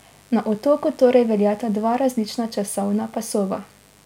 Na otoku torej veljata dva različna časovna pasova.